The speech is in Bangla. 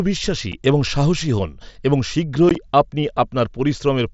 আত্মবিশ্বাসী এবং সাহসী হোন, এবং শীঘ্রই আপনি আপনার পরিশ্রমের